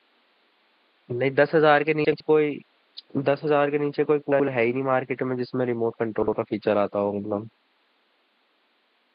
नहीं दस हजार के नीचे कोई दस हजार के नीचे कोई कूलर है ही नहीं मार्केट में जिसमें रिमोट कंट्रोल का फीचर आता हो मतलब